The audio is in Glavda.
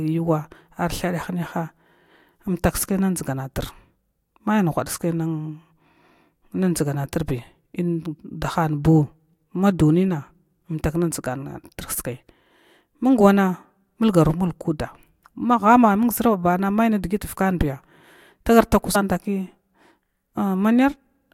gayuwa thuda ninyaha umtak kska ndʒganatr, may ghadna kdʒganatri in dahabu madunina umtak ndʒgatrkska mung wan mulgaru mulg kuda ma ha, amma na mung ʒababn may digit ivaku n biy tagar tag kusan taki mana